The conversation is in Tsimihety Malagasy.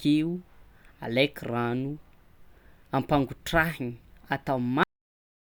avekeo aleko ragno ampangotrahina atao